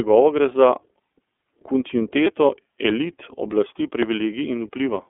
njegovo gre za kontinuiteto elit, oblasti, privilegijev in vpliva.